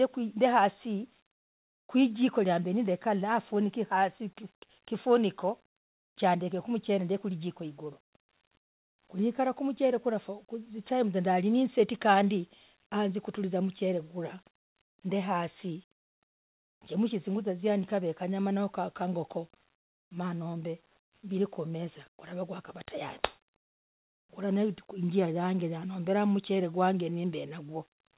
ndehasii. kujiko. chandeku mchel gunik mbuguleh zuguzah, yang yakavah, ingokhoo. Yani nizirah. yakundekah mchel gwahge.